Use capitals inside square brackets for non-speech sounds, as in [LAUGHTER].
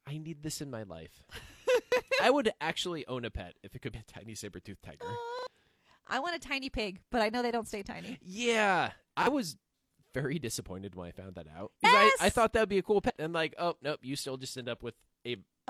I need this in my life. [LAUGHS] I would actually own a pet if it could a tiny saber tooth tiger. I want a tiny pig, but I know they don't stay tiny. Yeah. I was very disappointed when I found that out yes! I, I thought that would be a cool pet. And like, oh, nope, you still just end up with a